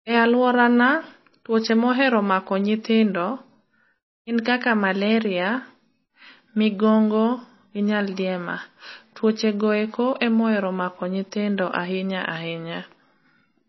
E alworana tuoche mohero mako nyithindo, en kaka maleria, migongo gi nyaldiema. Tuochegoeko emohero mako nyithindo ahinya ahinya.